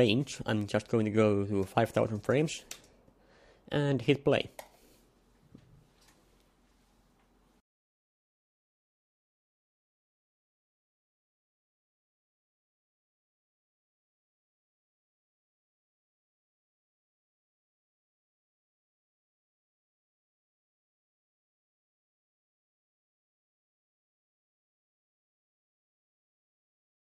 range. I'm just going to go to 5000 frames and hit play.